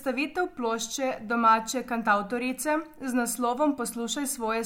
Predstavitev plošče domače kantavtorice z naslovom Poslušaj svoje